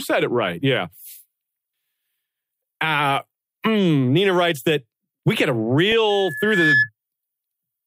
said it right, yeah. Uh, mm, Nina writes that we get a real through the